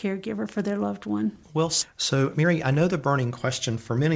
caregiver for their loved one. Well So, Mary, I know the burning question for many